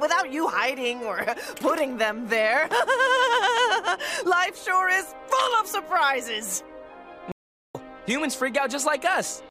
Without you hiding or putting them there. Life sure is full of surprises! Humans freak out just like us.